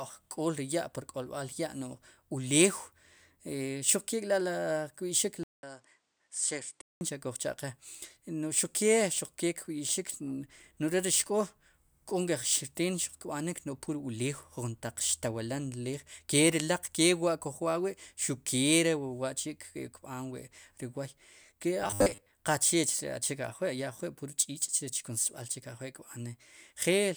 kk'ool ri ya' pur k'oolb'aal ya' no'j ulew xuq ke k'la' li kb'ixik la xerteen sicha'kuj cha'qe no'j xuq ke xuq ke kb'i'xik no'j re'ri xk'o k'o nk'ej xerteen kb'anik no'j pur ulew juntaq xtawalen leej keri laq kewa' wa' kuj waawi' keree wa'chi' kb'aan re ri woy, ajwi' qaqcheech re ajwi' ya ajwi' pur ch'ich' chre chkunsb'al ajwi' kb'anik njeel